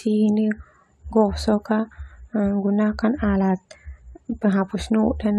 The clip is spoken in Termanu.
ah, gosok ah, gunakan alat penghapus noda